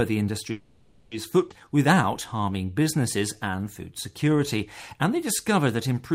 the industry's footprint without harming businesses and food security, and they discovered that improving